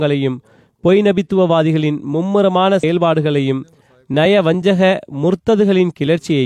பொய் நபித்துவவாதிகளின் மும்முரமான செயல்பாடுகளையும் நய வஞ்சக முர்த்ததுகளின் கிளர்ச்சியையும்